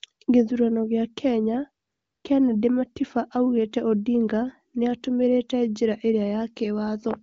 Gĩthurano gĩa Kenya: Kennedy Matiba augĩte Odinga nĩatumĩrĩte njĩra ĩria ya kĩwatho